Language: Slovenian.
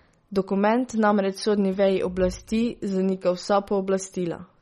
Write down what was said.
Dokument namreč sodni veji oblasti zanika vsa pooblastila.